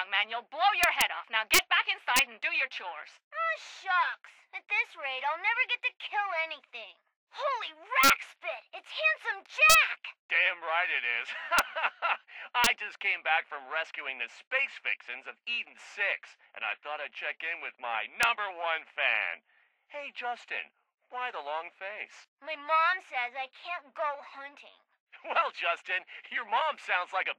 young man. You'll blow your head off. Now get back inside and do your chores. Oh, shucks. At this rate, I'll never get to kill anything. Holy rackspit! It's Handsome Jack! Damn right it is. I just came back from rescuing the space fixins of Eden 6, and I thought I'd check in with my number one fan. Hey, Justin, why the long face? My mom says I can't go hunting. Well, Justin, your mom sounds like a